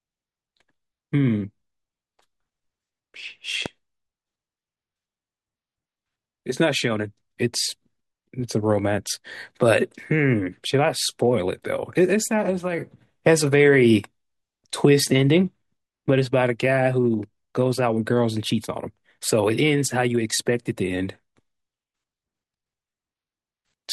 Hmm. Sh- sh- It's not shonen. It's it's a romance. But hmm. Should I spoil it though? It, it's not. It's like has a very twist ending. but it's about a guy who goes out with girls and cheats on them. So it ends how you expect it to end.